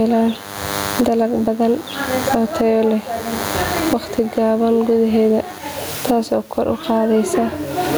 helaan dalag badan oo tayo leh waqti gaaban gudaheed taasoo kor u qaadaysa